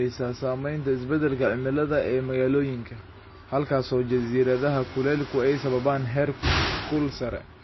xumeysa saameynta isbeddelka cimilada ee magaalooyinka, halkaas oo jasiiradaha kulaylku ay sababaan heerkul sare.